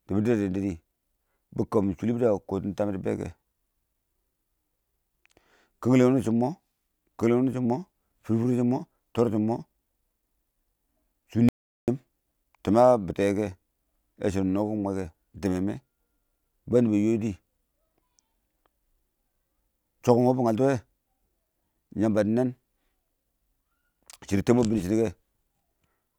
shɪ bɪ da dɛ yɛn dɪ bɪ kammin shʊli bɪ da bɪ kɔtʊ tam mɪ shidɔ wɪɪn dɪ bɛ kɛ, kəngle wʊno shɪn mɔ kəngle wʊnʊ shɪn mɔ, fir wini shɪn mɔ tɔr shɪn mɔ shɔ niyɛ fankuwɪ shidɔ timmɛ a bittɛ kɛ yɔ shidɔ nɛ kiɪn mwɛ kɛ iɪng timmɛ mɛ ba nɪ ba yoyi chungum wʊ bɪ ngaltɔ wɛ iɪng shɔ dɪ nɛn shidɔ tɛɛ mwɛ a bɪn dɪ shonɪ kɛ